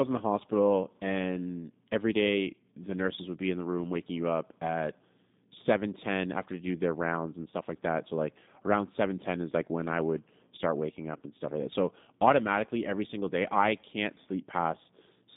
was in the hospital and every day the nurses would be in the room waking you up at 7:10 after to do their rounds and stuff like that. So like around 7:10 is like when I would start waking up and stuff like that. So automatically every single day I can't sleep past